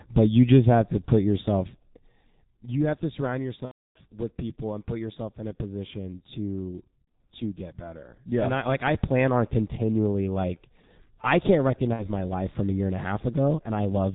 but you just have to put yourself you have to surround yourself with people and put yourself in a position to to get better. Yeah. And I like I plan on continually like I can't recognize my life from a year and a half ago, and I love